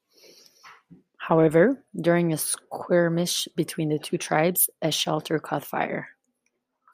However, during a skirmish between the two tribes, a shelter caught fire.